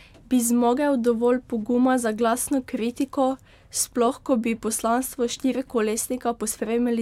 Bi zmogel dovolj poguma za glasno kritiko, sploh ko bi poslanstvo štirikolesnika pospremili